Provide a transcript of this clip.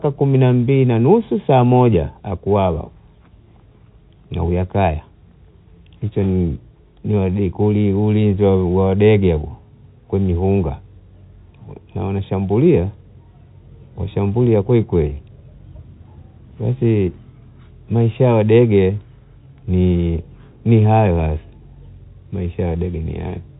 saa kumi na mbili na nusu saa moja hakuwala na huya kaya hicho nini niwadiko ulinzi wa wadege kwenye mbung'a na wana shambulia washambulia kweli kweli, basi Maisha yao wadege ni hayo hasa, Maisha ya wadege ni hayo.